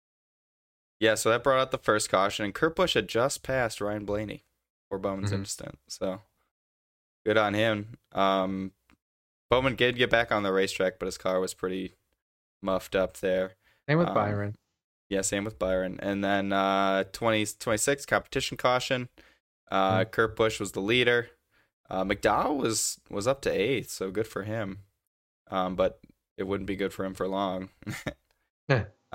yeah, so that brought out the first caution, and Kurt Busch had just passed Ryan Blaney for Bowman's mm-hmm. incident. So good on him. Um, Bowman did get back on the racetrack, but his car was pretty muffed up there. Same with um, Byron. Yeah, same with Byron. And then uh, 20, 26, competition caution. Uh, mm-hmm. Kurt Busch was the leader. Uh, McDowell was was up to eighth, so good for him. Um, but it wouldn't be good for him for long.